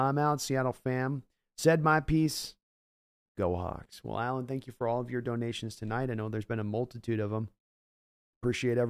I'm out, Seattle fam. Said my piece. Go Hawks. Well, Alan, thank you for all of your donations tonight. I know there's been a multitude of them. Appreciate